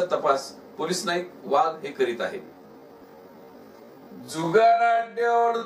तपास पोलीस नाईक वाघ हे करीत आहे जुगार अड्ड्यावरती